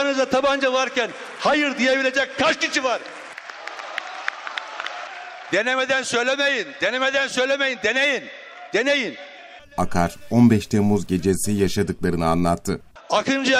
Kafanızda tabanca varken hayır diyebilecek kaç kişi var? Denemeden söylemeyin, denemeden söylemeyin, deneyin, deneyin. Akar 15 Temmuz gecesi yaşadıklarını anlattı. Akıncı'ya